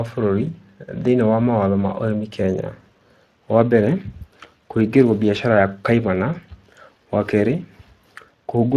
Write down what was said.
bũrũri thĩiniĩ wa mawatho ma ũrĩmi Kenya: Wa mbere, kũhingĩrwo biacara yaku kaimana. Wa kerĩ, kũhungũrĩrĩrwo